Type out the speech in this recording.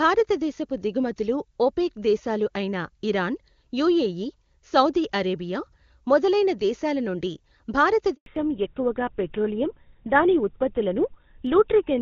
భారతదేశపు దిగుమతులు ఒపెక్ దేశాలు అయిన ఇరాన్, యుఏఈ, సౌధీ అరేబియా, మొదలయిన దేశాలనుండి భారతదేశం ఎక్కువగా పెట్రోలియం, దాని ఉత్పత్తులను లూట్రికెన్ను